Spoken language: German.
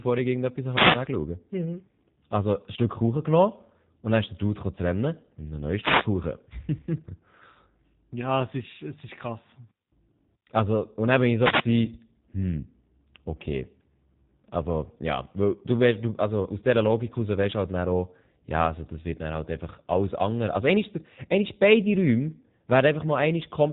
bevor ich irgendetwas wegschauen konnte. Mhm. Also ein Stück Kuchen genommen und dann ist der Dude zu rennen mit einem neuen Stück Kuchen. ja, es ist, es ist krass. Also, und dann war ich so, gewesen, hm, okay. Also, ja, du weißt, du, also aus dieser Logik heraus weißt du halt dann auch, ja, also das wird dann halt einfach alles andere. Also, einmal, einmal beide Räume werden einfach mal einmal komplett